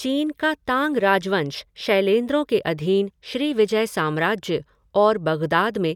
चीन का तांग राजवंश, शैलेंद्रों के अधीन श्रीविजय साम्राज्य और बग़दाद में